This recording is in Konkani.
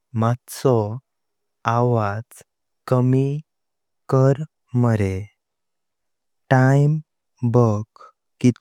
मत्सो आवाज कवी कर मरे, टाइम बाग